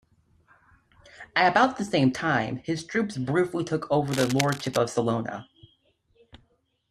At about the same time, his troops briefly took over the Lordship of Salona.